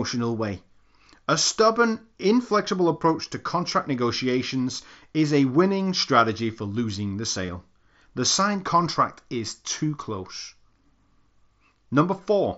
way. A stubborn, inflexible approach to contract negotiations is a winning strategy for losing the sale. The signed contract is too close. Number four,